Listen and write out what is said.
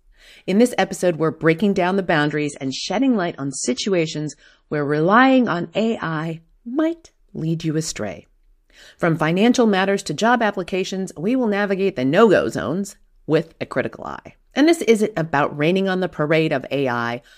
In this episode, we're breaking down the boundaries and shedding light on situations where relying on AI might lead you astray. From financial matters to job applications, we will navigate the no go zones with a critical eye. And this isn't about raining on the parade of AI,